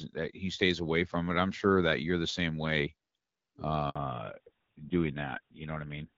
that he stays away from. But I'm sure that you're the same way mm. uh, doing that. You know what I mean?